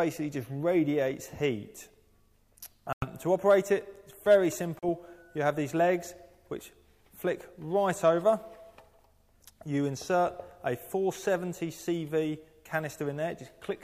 basically just radiates heat. Um, to operate it, it's very simple. You have these legs, which flick right over. You insert a 470 CV canister in there. It just clicks